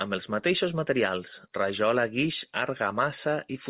amb els mateixos materials: rajola, guix, argamassa i